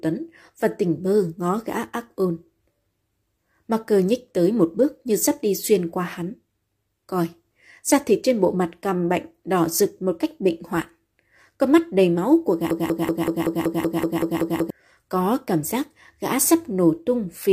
tấn và tình bơ ngó gã ác ôn. cờ nhích tới một bước như sắp đi xuyên qua hắn. Coi, da thịt trên bộ mặt cầm bệnh đỏ rực một cách bệnh hoạn. Con mắt đầy máu của gã Có cảm giác gã sắp nổ tung